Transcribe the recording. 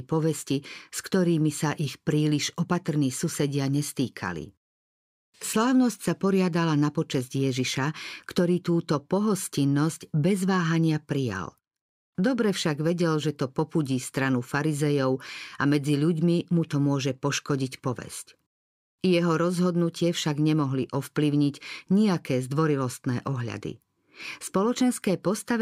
povesti, s ktorými sa ich príliš opatrní susedia nestýkali. Slávnosť sa poriadala na počest Ježiša, ktorý túto pohostinnosť bez váhania prijal. Dobre však vedel, že to popudí stranu farizejov a medzi ľuďmi mu to môže poškodiť povesť. Jeho rozhodnutie však nemohli ovplyvniť nejaké zdvorilostné ohľady. Spoločenské postavenie